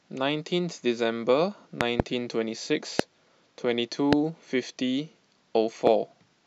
nineteenth December nineteen twenty six twenty two fifty O four